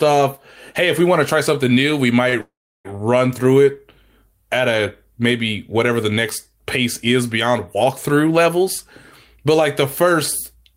stuff. Hey, if we want to try something new, we might run through it at a maybe whatever the next pace is beyond walkthrough levels. But like the first